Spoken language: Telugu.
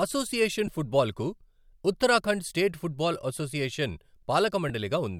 అసోసియేషన్ ఫుట్బాల్కు ఉత్తరాఖండ్ స్టేట్ ఫుట్బాల్ అసోసియేషన్ పాలకమండలిగా ఉంది.